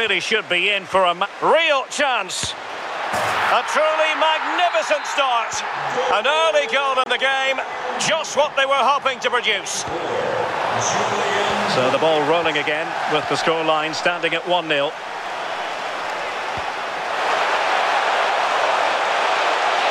really should be in for a real chance. A truly magnificent start. An early goal the game, just what they were hoping to produce. So the ball rolling again with the scoreline standing at 1-0.